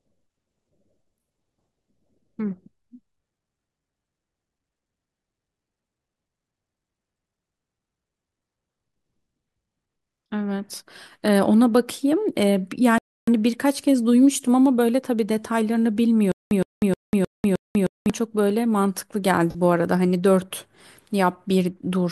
Evet. Ee, ona bakayım. Ee, yani birkaç kez duymuştum ama böyle tabii detaylarını bilmiyordum. çok böyle mantıklı geldi bu arada. Hani dört yap bir dur